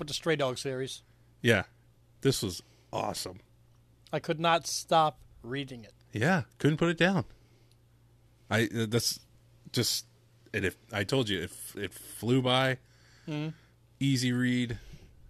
with the Stray Dog series. Yeah, this was awesome. I could not stop reading it. Yeah, couldn't put it down. I that's just and If I told you, if it, it flew by, mm. easy read,